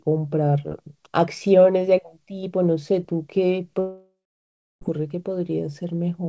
comprar acciones de algún tipo, no sé, ¿tú qué ocurre que podría ser mejor?